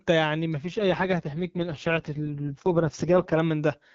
يعني مفيش أي حاجة هتحميك من أشعة الفوق بنفسجية والكلام من ده